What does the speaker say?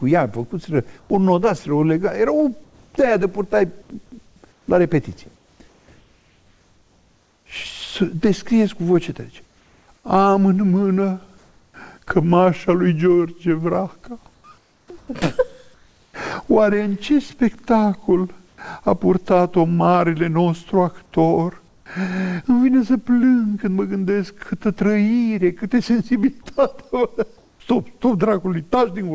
ea, făcuseră o nodastră, o lega. Era o tăia de purtai la repetiție. Și descrieți cu voce trece. Am în mână cămașa lui George Vraca Oare în ce spectacol a purtat-o marele nostru actor? Îmi vine să plâng când mă gândesc câtă trăire, câtă sensibilitate. Stop, stop, dracului, taci din